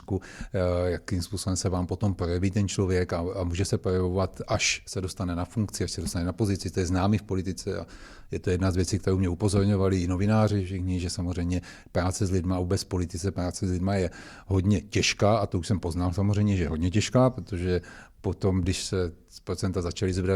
eh, jakým způsobem se vám potom projeví ten člověk a, a může se projevovat, až se dostane na funkci, až se dostane na pozici, to je známý v politice a je to jedna z věcí, kterou mě upozorňovali i novináři všichni, že samozřejmě práce s lidma a vůbec politice práce s lidma je hodně těžká a to už jsem poznal samozřejmě, že je hodně těžká, protože potom, když se procenta začali zvedat,